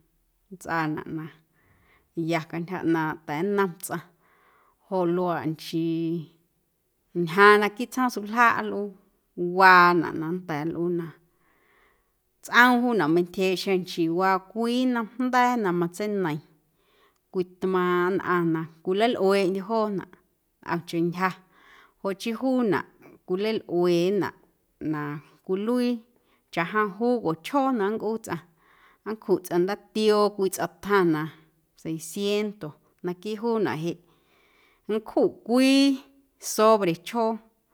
nntsꞌaanaꞌ na ya cantyja ꞌnaaⁿꞌ ta̱nnom tsꞌaⁿ joꞌ luaꞌ nchii ñjaaⁿ naquiiꞌ tsjoom suljaaꞌ nlꞌuu waanaꞌ na nnda̱a̱ nlꞌuu na tsꞌoom juunaꞌ meiⁿntyjeeꞌ xeⁿ nchii waa cwii nnom jnda̱a̱ na matseineiⁿ cwii tmaaⁿꞌ nnꞌaⁿ na cwilalꞌueeꞌndye joonaꞌ ntꞌomcheⁿ ntyja joꞌ chii juunaꞌ cwileilꞌuenaꞌ na cwiluii chaꞌjom jugochjoo na nncꞌuu tsꞌaⁿ nncjuꞌ tsꞌaⁿ ndaatioo tsꞌom cwii tjaⁿ na seiscientos naquiiꞌ juunaꞌ jeꞌ nncjuꞌ cwii sobrechjoo